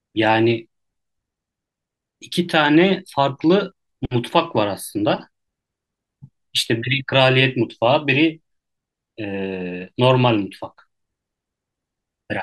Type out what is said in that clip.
yani. iki tane farklı mutfak var aslında. İşte biri kraliyet mutfağı, biri e, normal mutfak